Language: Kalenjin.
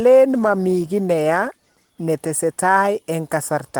Alen mami kiy ne yaa ne tesetai eng' kasarta